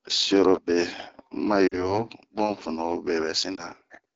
Sierobe ma bun sunuwob be bɛ sina.